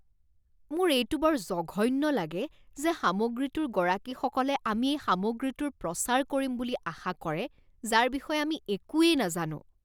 মোৰ এইটো বৰ জঘন্য লাগে যে সামগ্ৰীটোৰ গৰাকীসকলে আমি এই সামগ্ৰীটোৰ প্ৰচাৰ কৰিম বুলি আশা কৰে যাৰ বিষয়ে আমি একোৱেই নাজানো।